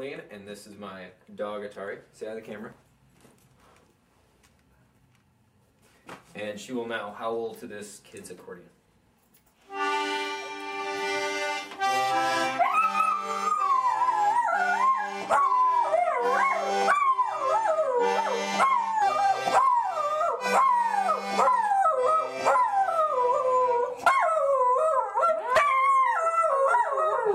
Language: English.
and this is my dog Atari. Say hi to the camera. And she will now howl to this kid's accordion.